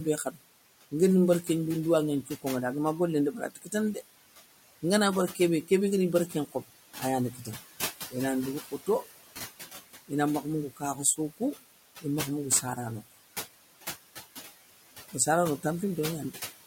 bé khanou, nguéri mbérké ndi ndouwanŋé nthiou konŋada agama golé ndébéri anta kitane dé, ngana bar kébé. kébé guéri bérké nkhobo ayana kitana, inan ndourkhoto ina makha moungou ka khasso kou, imakha moungou sarano kou. O sarano o tampinto gnani dé,